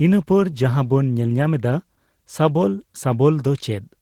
ᱤᱱᱟᱹᱯᱚᱨ ᱡᱟᱦᱟᱸ ᱵᱚᱱ ᱧᱮᱞᱧᱟᱢ ᱮᱫᱟ ᱥᱟᱵᱚᱞ᱾ ᱥᱟᱵᱚᱞ ᱫᱚ ᱪᱮᱫ?